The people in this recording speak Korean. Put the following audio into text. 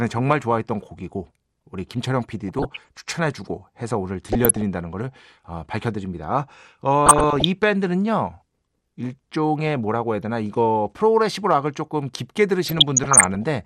정말 좋아했던 곡이고 우리 김철영 PD도 추천해주고 해서 오늘 들려드린다는 것을 어, 밝혀드립니다. 어, 이 밴드는요. 일종의 뭐라고 해야 되나 이거 프로그레시브 락을 조금 깊게 들으시는 분들은 아는데